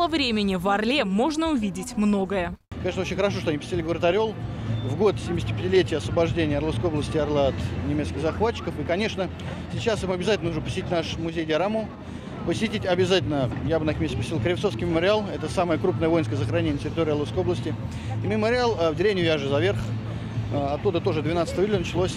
времени, в Орле можно увидеть многое. Конечно, очень хорошо, что они посетили город Орел в год 75-летия освобождения Орловской области Орла от немецких захватчиков. И, конечно, сейчас им обязательно нужно посетить наш музей Диораму, Посетить обязательно, я бы на посетил, Кривцовский мемориал. Это самое крупное воинское захоронение на территории Луцкой области. И мемориал э, в деревню Яжи Заверх. Э, оттуда тоже 12 июля началось